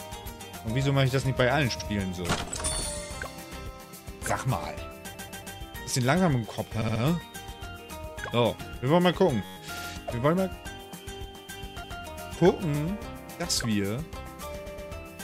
Und wieso mache ich das nicht bei allen Spielen so? Sag mal. Bisschen langsam im Kopf, hä? So, wir wollen mal gucken. Wir wollen mal gucken, dass wir...